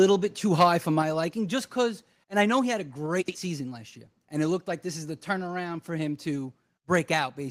little bit too high for my liking, just because. And I know he had a great season last year, and it looked like this is the turnaround for him to break out,